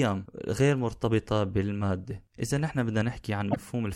غير مرتبطة بالمادة إذا نحن بدنا نحكي عن مفهوم